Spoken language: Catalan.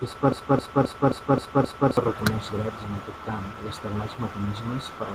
És per reconeix drets en aquest camp i estableix mecanismes per